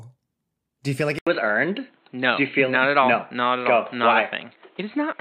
Do you feel like it was earned? No, do you feel not at all? No, not at Go. all. Not Why? a thing. It is not